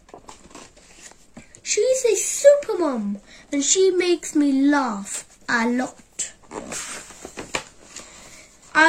She's a super mom, and she makes me laugh a lot. I